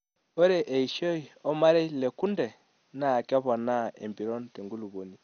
Ore eishoi omarei le kunde naa keponaa empiron tenkulupuoni.